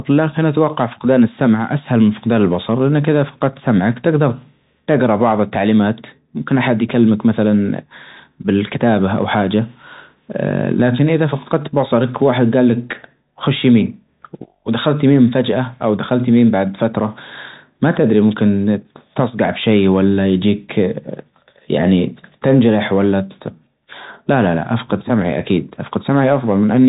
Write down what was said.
لكن أتوقع فقدان السمع أسهل من فقدان البصر، لأنك إذا فقدت سمعك تجدر تجرأ بعض التعليمات ممكن أحد يكلمك مثلا بالكتابة أو حاجة، آآ لكن إذا فقدت بصرك واحد جال لك خش يمين ودخلت يمين فجأة أو دخلت يمين بعد فترة ما تدري ممكن تصجع بشيء ولا يجيك يعني تنجرح ولا ت، لا-لا-لا أفقد سمعي أكيد أفقد سمعي أفظل من إني